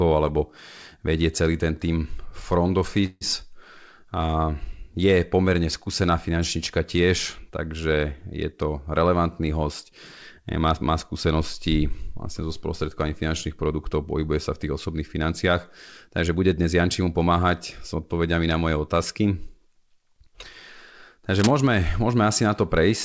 alebo vedie celý ten tým front office. A je pomerne skúsená finančníčka tiež, takže je to relevantný host má, má skúsenosti vlastne zo sprostredkovaní finančných produktov, pohybuje sa v tých osobných financiách, takže bude dnes Janči mu pomáhať s odpovediami na moje otázky. Takže môžeme, môžeme asi na to prejsť.